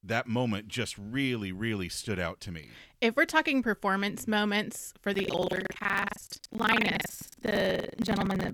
That moment just really, really stood out to me. If we're talking performance moments for the older cast, Linus, the gentleman that